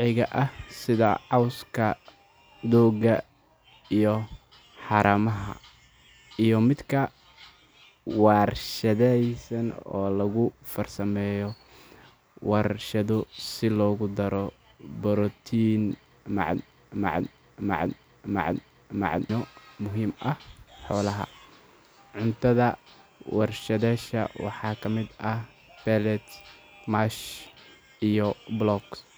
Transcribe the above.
ah sida cawska, doogga, iyo haramaha, iyo midka warshadaysan oo lagu farsameeyo warshado si loogu daro borotiin, macdano, muhiim u ah xoolaha. Cuntada warshadaysan waxaa ka mid ah pellets, mash, iyo blocks,